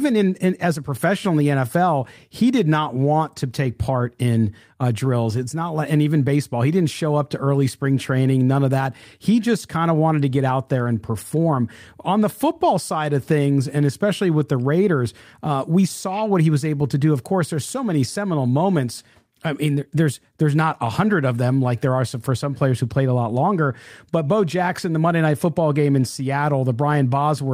in, in as a professional in the NFL, he did not want to take part in uh, drills. It's not like and even baseball, he didn't show up to early spring training. None of that. He just kind of wanted to get out there and perform. On the football side of things, and especially with the Raiders, uh, we saw what he was able to do. Of course, there's so many seminal moments I mean, there's there's not a hundred of them like there are some, for some players who played a lot longer. But Bo Jackson, the Monday Night Football game in Seattle, the Brian Bosworth